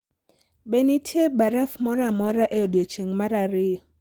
Be nitie baraf moro amora e odiechieng' mar ariyo